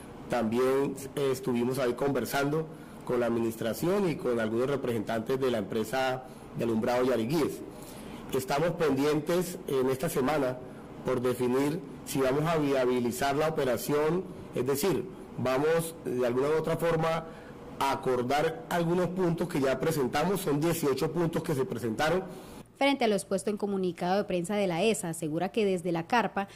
También eh, estuvimos ahí conversando con la administración y con algunos representantes de la empresa de alumbrado Yariguíes. Estamos pendientes en esta semana por definir si vamos a viabilizar la operación, es decir, vamos de alguna u otra forma a acordar algunos puntos que ya presentamos, son 18 puntos que se presentaron, Frente a lo expuesto en comunicado de prensa de la ESA, asegura que desde la carpa